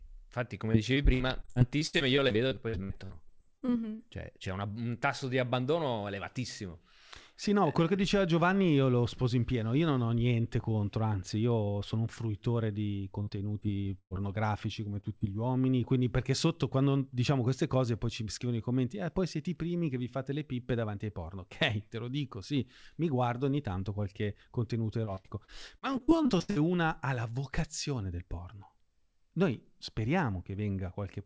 Infatti, come dicevi prima, tantissime io le vedo che poi smettono. Mm-hmm. Cioè, c'è una, un tasso di abbandono elevatissimo. Sì, no, eh. quello che diceva Giovanni io lo sposo in pieno, io non ho niente contro, anzi io sono un fruitore di contenuti pornografici come tutti gli uomini, quindi perché sotto quando diciamo queste cose poi ci scrivono i commenti, eh, poi siete i primi che vi fate le pippe davanti ai porno, ok, te lo dico, sì, mi guardo ogni tanto qualche contenuto erotico, ma un conto se una ha la vocazione del porno. Noi speriamo che venga qualche